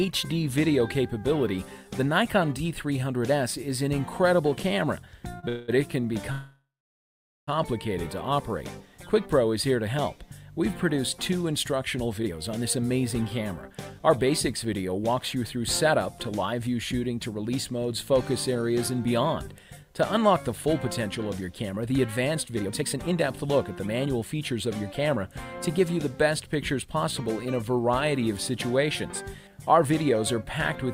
HD video capability, the Nikon D300S is an incredible camera, but it can be complicated to operate. QuickPro is here to help. We've produced two instructional videos on this amazing camera. Our basics video walks you through setup to live view shooting to release modes, focus areas, and beyond. To unlock the full potential of your camera, the advanced video takes an in-depth look at the manual features of your camera to give you the best pictures possible in a variety of situations. Our videos are packed with